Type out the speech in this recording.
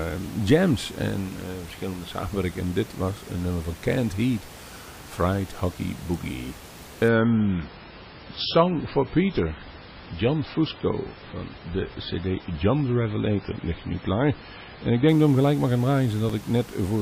jams en eh, verschillende samenwerkingen. En dit was een nummer van Can't Heat, Fried Hockey Boogie. Ehm, Song for Peter, John Fusco van de CD John the Revelator ligt nu klaar. En ik denk dat we hem gelijk maar gaan draaien, zodat ik net voor